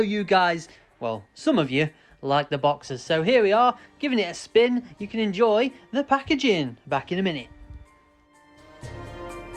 you guys, well, some of you, like the boxes. So here we are, giving it a spin. You can enjoy the packaging. Back in a minute.